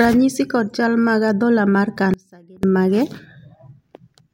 ranyisi kod chal mag adhola mar kansa mage?